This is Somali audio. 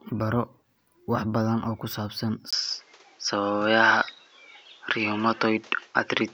Baro wax badan oo ku saabsan sababaha rheumatoid arthritis-ka.